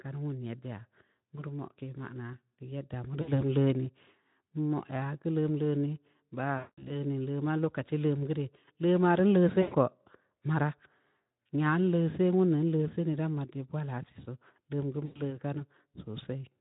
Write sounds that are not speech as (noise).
ka wune dəa wuruno ke ma na kyadda wuru lu lundə (unintelligible) mbaa le ma lokaci len gea re le naru bu suunku mara nya le siin ku mu nu le siin dan madə bwala sii suu nguma leka nu sosai.